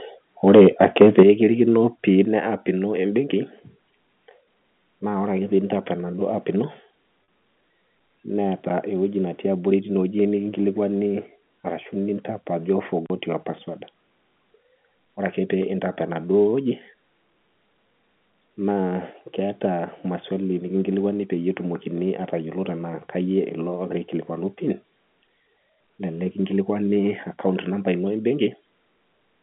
Ore ake pee kirikino piin eap ino embenki, naa ore ake pee intap enaduo ap ino neeta eweji tine tiabori nikijokini tap to forget your password ore ake pee intap ineweji naa keeta maswali nikinkilikwani pe etumonini atayiolouni tena keyieu ogira aikilikuanu tine ,kelelek kinkilikwani akaont namba ino embenki